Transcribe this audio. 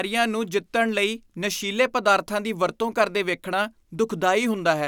ਨੂੰ ਜਿੱਤਣ ਲਈ ਨਸ਼ੀਲੇ ਪਦਾਰਥਾਂ ਦੀ ਵਰਤੋਂ ਕਰਦੇ ਵੇਖਣਾ ਦੁਖਦਾਈ ਹੁੰਦਾ ਹੈ।